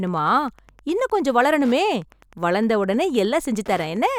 வேணுமா, இன்னும் கொஞ்சம் வளரணுமே. வளந்த உடனே எல்லாம் செஞ்சு தரேன் என்ன?